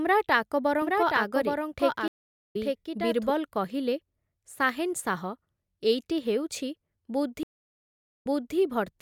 ସମ୍ରାଟ୍ ଆକ୍‌ବରଙ୍କ ଆଗରେ ଠେକିଟା ଥୋଇ, ବୀର୍‌ବଲ୍ କହିଲେ, ‘ସାହେନ୍‌ସାହ, ଏଇଟି ହେଉଛି, ବୁଦ୍ଧି ଭର୍ତ୍ତି